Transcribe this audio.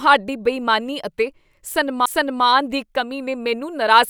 ਤੁਹਾਡੀ ਬੇਈਮਾਨੀ ਅਤੇ ਸਨਮਾਨ ਦੀ ਕਮੀ ਨੇ ਮੈਨੂੰ ਨਾਰਾਜ਼